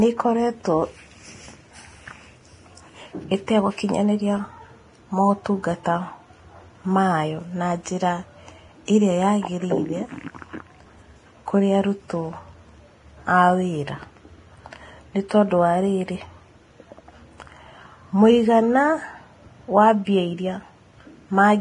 nĩĩkoretwo ĩtegũkinyanĩria motungata mayo na njĩra ĩrĩa yagĩrĩire kũrĩ arutwo a wĩra nĩ tondũ wa rĩrĩ, mũigana wa mbia iria